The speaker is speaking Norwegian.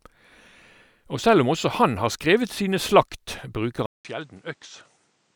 Og selv om også han har skrevet sine slakt, bruker han sjelden øks.